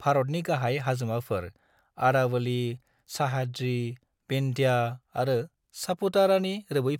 भारतनि गाहाय हाजोमाफोर आरावली, सह्याद्री, विंध्य आरो सापुतारानि रोबैफोर